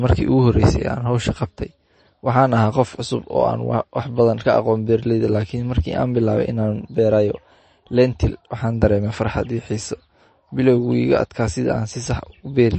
marki u horeyse an howshan qabte waxan aha qof cusub oo beera leyda aa waxba ka aqonin beera leyda lakin markan bilawe bero linta waxan bilawe farxaad iyo xiso bilawgeyga adkay ee san u beeri